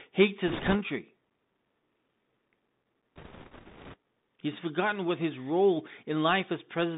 hates his country. He's forgotten what his role in life as president